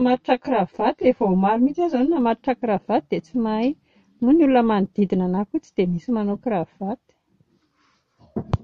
mamatotra karavato e, vao omaly mihintsy aho izao no namatotra karavato dia tsy mahay, moa ny olona manodidina anà koa tsy dia misy manao karavato